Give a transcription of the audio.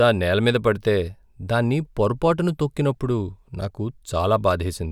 నేల మీద పడితే, దాన్ని పొరపాటున తొక్కినప్పుడు నాకు చాలా బాధేసింది.